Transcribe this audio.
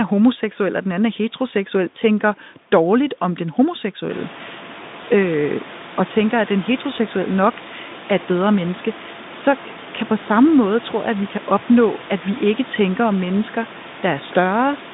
er homoseksuel, og den anden er heteroseksuel, tænker dårligt om den homoseksuelle. Øh, og tænker, at den heteroseksuelle nok er et bedre menneske, så kan på samme måde, tror jeg, at vi kan opnå, at vi ikke tænker om mennesker, der er større,